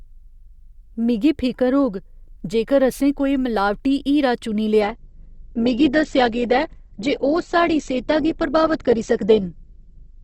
मिगी फिकर होग जेकर असें कोई मलावटी हीरा चुनी लेआ ऐ। मिगी दस्सेआ गेदा ऐ जे ओह् साढ़ी सेह्ता गी प्रभावत करी सकदे न।